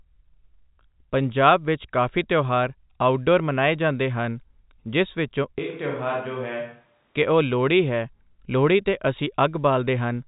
ਪੰਜਾਬ ਵਿੱਚ ਕਾਫ਼ੀ ਤਿਉਹਾਰ ਆਊਟਡੋਰ ਮਨਾਏ ਜਾਂਦੇ ਹਨ ਜਿਸ ਵਿੱਚੋਂ ਇੱਕ ਤਿਉਹਾਰ ਜੋ ਹੈ ਕਿ ਉਹ ਲੋਹੜੀ ਹੈ ਲੋਹੜੀ 'ਤੇ ਅਸੀਂ ਅੱਗ ਬਾਲ਼ਦੇ ਹਨ